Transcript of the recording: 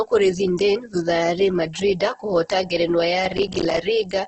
kũrĩ Zindane thutha ya Ri Mandrinda kũhoota ngerenwa ya rigi La Riga